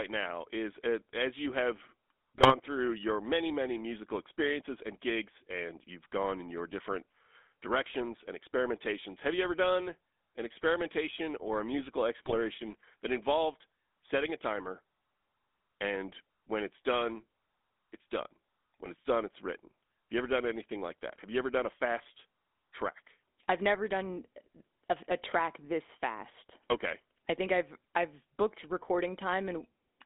right now is uh, as you have gone through your many, many musical experiences and gigs, and you've gone in your different directions and experimentations, have you ever done an experimentation or a musical exploration that involved setting a timer? And when it's done, it's done. When it's done, it's written. Have you ever done anything like that? Have you ever done a fast track? I've never done a, a track this fast. Okay. I think I've I've booked recording time and